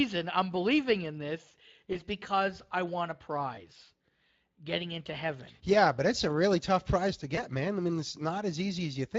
reason I'm believing in this is because I want a prize getting into heaven. Yeah, but it's a really tough prize to get, man. I mean, it's not as easy as you